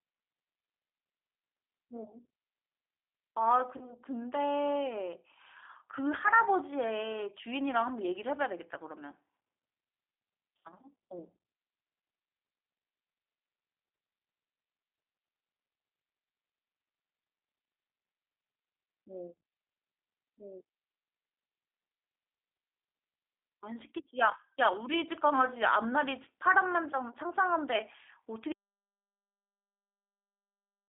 아, 그, 근데 그 할아버지의 주인이랑 한번 얘기를 해봐야 되겠다, 그러면. 어, 어, 어. 안 시키지. 야, 야, 우리 집 강아지 앞날이 파란만장 창창한데 어떻게